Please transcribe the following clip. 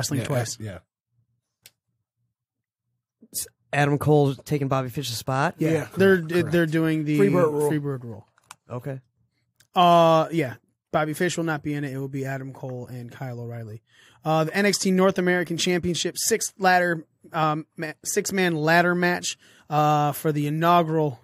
wrestling yeah, twice. Yeah. Adam Cole taking Bobby Fish's spot. Yeah, oh, they're correct. they're doing the Freebird rule. Freebird rule. Okay. Uh, yeah. Bobby Fish will not be in it. It will be Adam Cole and Kyle O'Reilly. Uh, the NXT North American Championship six ladder, um, six man ladder match uh, for the inaugural